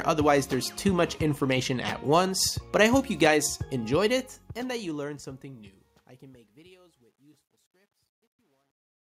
otherwise there's too much information at once, but I hope you guys enjoyed it and that you learned something new. I can make videos with useful scripts if you want